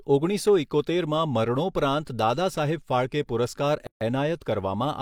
ઓગણીસો ઈકોતેરમાં મરણોપરાંત દાદાસાહેબ ફાળકે પુરસ્કાર એનાયત કરવામાં